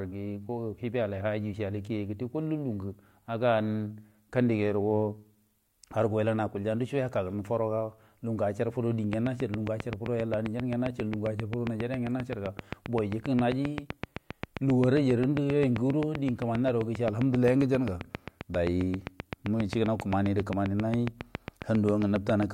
nge yuko yun nge ki balai ha yu cal lai kettea kol yo yugu an da yen kendigero hai gwai ro acil lugu acar fodo acinyen acar fudo yalla nge yen fuwu nigenange nalar de naji lugai yen nen judo di kimani naru ce alhamdullilai nge tenga dayi mucenir kimani ga kamini nayi hamduro nitai